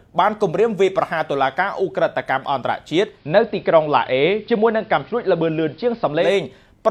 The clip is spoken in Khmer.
បានគម្រាមវាយប្រហារតុលាការអ ுக ក្រិតកម្មអន្តរជាតិនៅទីក្រុងឡាអេជាមួយនឹងកម្មជ្រួចល្បឿនលឿនជាងសម្លេងប្